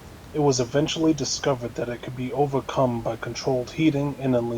It was eventually discovered that it could be overcome by controlled heating and